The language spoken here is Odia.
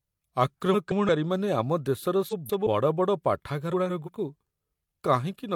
ଆକ୍ରମଣକାରୀମାନେ ଆମ ଦେଶର ସବୁ ବଡ଼ବଡ଼ ପାଠାଗାରଗୁଡ଼ାକୁ କାହିଁକି